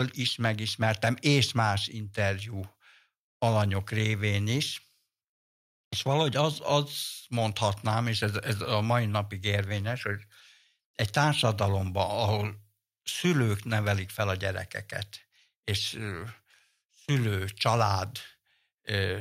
is megismertem, és más interjú alanyok révén is, és valahogy az, az mondhatnám, és ez, ez a mai napig érvényes, hogy egy társadalomban, ahol szülők nevelik fel a gyerekeket, és szülő, család